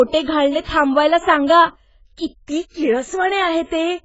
बोटे घालणे थांबवायला सांगा. किती किळसवाणे आहे ते.